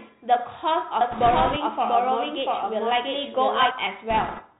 the cost of borrowing for a mortgage will likely go up as well